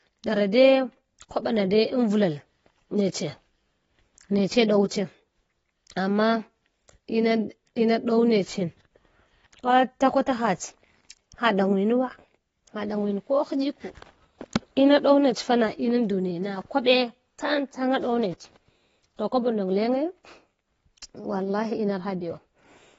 dara de kwaɓana dai anvlal neche neche dowche amma inadina dow neche kwata kwata hats ha dangwinuwa ha dangwinko hiɗiku ina ɗow nech fa na ina duni na kwaɓe tsangtsanga ɗow nech toh kwabina gulenga wallahi marha bewa